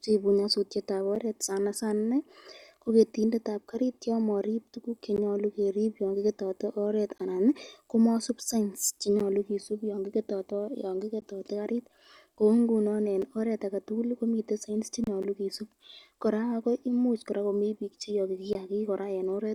nyasutyetab oret, sanasana inei ko ketindetab karit yan maisisub tukuk chenyolu kisub eng oret, anan komaisub signs choton chemiten oret, kou ngunon eng oret komiten signs cheyoche kisub